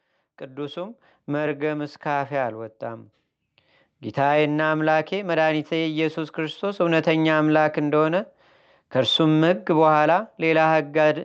ቅዱሱም መርገም እስካፌ አልወጣም። ጌታዬና አምላኬ መድኃኒቴ ኢየሱስ ክርስቶስ እውነተኛ አምላክ እንደሆነ ከእርሱም ህግ በኋላ ሌላ ህግ